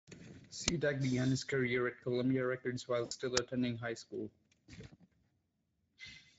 Sudack began his career at Columbia Records while still attending high school.